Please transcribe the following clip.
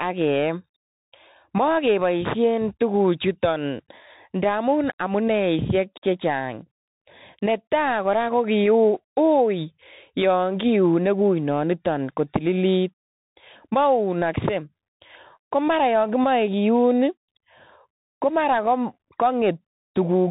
ak kee, mokeboishen tufuchuton ndamun amuneishek chechang, netaa koraa koui yon kiune kuinoniton kotililit mounokse komara yon kimoe kiun ii komara konget tuguk